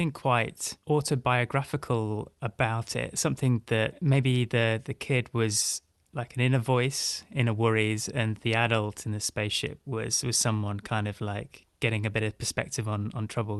quite autobiographical about it. Something that maybe the, the kid was like an inner voice, inner worries, and the adult in the spaceship was, was someone kind of like getting a bit of perspective on, on troubles.